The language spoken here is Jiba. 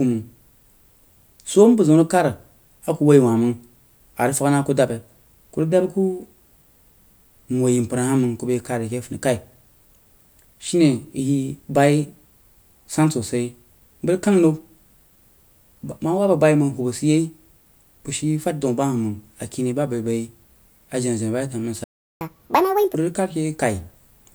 məng soo a mpər, zeun rig khad a ku woi wah məng a rig fəg nah a ku dabba ye, ku rig dabba aku mwoi mpər hah məng ku bai khad ke funni kai shine yi bayi san sosai, bəg rig kang nau ma wabba bayi məng hubba sid yei bəg shií fad daun ba hah məng akini bah bau-bai a jen-jenna ba re təm rig sa bayi ma woi mpər rig kad ke kai